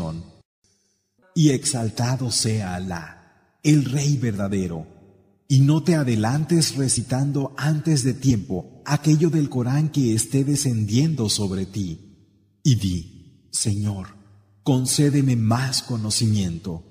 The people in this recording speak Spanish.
Y exaltado sea Alá, el Rey verdadero, y no te adelantes recitando antes de tiempo aquello del Corán que esté descendiendo sobre ti. Y di, Señor, concédeme más conocimiento.